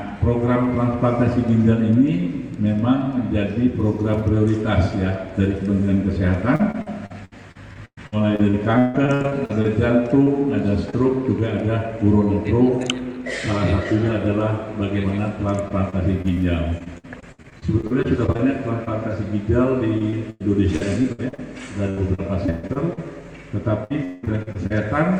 program transplantasi ginjal ini memang menjadi program prioritas ya dari Kementerian Kesehatan mulai dari kanker, ada jantung, ada stroke, juga ada urologi. Salah satunya adalah bagaimana transplantasi ginjal. Sebetulnya sudah banyak transplantasi ginjal di Indonesia ini, Pak ya. Sudah ada beberapa center, tetapi Kementerian Kesehatan